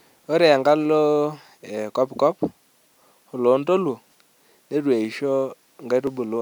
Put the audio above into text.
Ore enkalo e kop kop olloontoluo neitu eisho nkaitubulu